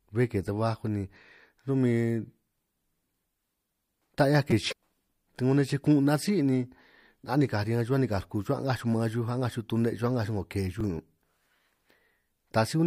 be ke taj baj akuan', ni ru'min ta 'hiaj ke si kun' nasí' ni anikaj riñan chuj anikaj ruku chuj, a'ngaj chuj ma'an chuj a'ngaj chuj tunej a'ngaj chuj 'ngo ke chuj ñun', taj sij